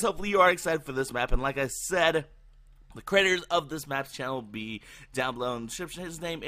hopefully you are excited for this map. And like I said, the creators of this map's channel will be down below in the description. His name